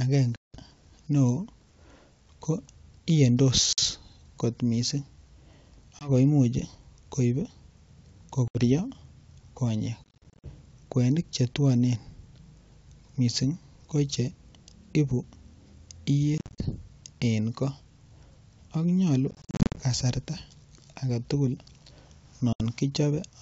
agenge neo ko iyendos kot mising ako Imuch koyai kogoryo konyek kwenik Che twonen mising ko Che ibu iyet en go ak nyolu en kasarta non kichobe